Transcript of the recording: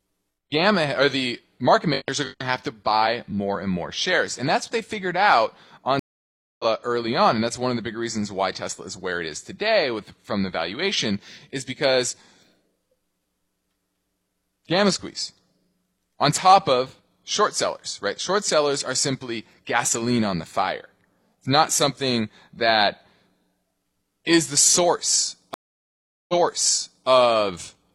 gamma or the market makers are going to have to buy more and more shares. And that's what they figured out on Tesla early on. And that's one of the big reasons why Tesla is where it is today with from the valuation is because gamma squeeze on top of short sellers, right? Short sellers are simply gasoline on the fire. It's not something that is the source of